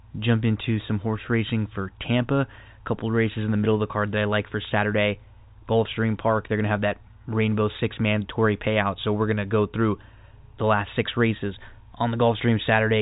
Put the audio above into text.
jump into some horse racing for Tampa. A couple races in the middle of the card that I like for Saturday. Gulfstream Park, they're going to have that Rainbow Six mandatory payout. So we're going to go through the last six races on the Gulfstream Saturday